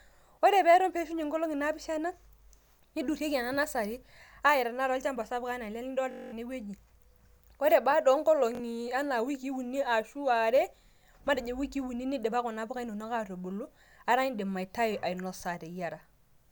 ore per peishunye nkolongi naapishana ,nidurieki ena nursery aya olchamba sapuk anaa tenakata ele lidolita tene wueji ,ore baada o oonkolongi anaa wikii uniarashu are, matejo iwikii uni nidipa kuna puka inonok aatubulu etaa indim aitayu ainosa ateyiera.